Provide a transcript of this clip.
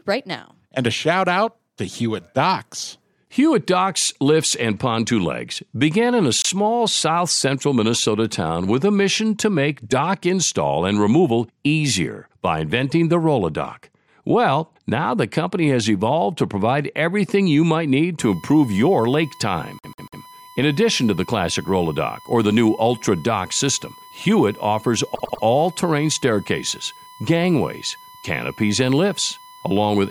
right now. And a shout out to Hewitt Docks. Hewitt Docks Lifts and Pontoon Legs began in a small south central Minnesota town with a mission to make dock install and removal easier by inventing the Roll-A-Dock. Well, now the company has evolved to provide everything you might need to improve your lake time. In addition to the classic Roll-A-Dock or the new Ultra Dock system, Hewitt offers all terrain staircases, gangways, canopies, and lifts, along with